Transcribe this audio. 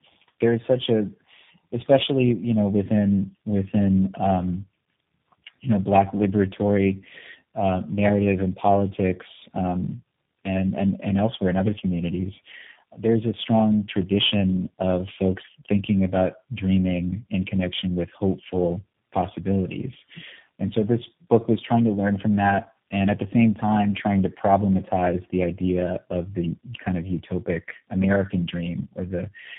there is such a, especially you know within within um, you know black liberatory uh, narrative and politics um, and and and elsewhere in other communities there's a strong tradition of folks thinking about dreaming in connection with hopeful possibilities. And so this book was trying to learn from that and at the same time trying to problematize the idea of the kind of utopic American dream or the